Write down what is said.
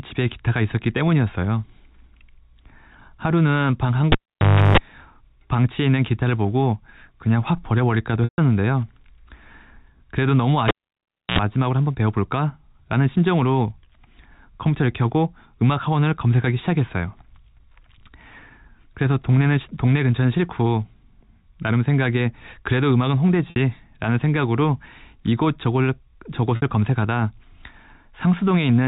집에 기타가 있었기 때문이었어요. 하루는 방 한 방치해 있는 기타를 보고 그냥 확 버려버릴까도 했었는데요. 그래도 너무 마지막으로 한번 배워볼까? 라는 심정으로 컴퓨터를 켜고 음악 학원을 검색하기 시작했어요. 그래서 동네는 동네 근처는 싫고 나름 생각에 그래도 음악은 홍대지라는 생각으로 이곳 저곳 저곳을 검색하다 상수동에 있는